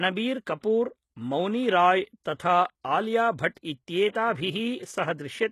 रणबीर् कपूर्, मौनी राय् तथा आलिया भट् इत्येताभिः सह दृश्यते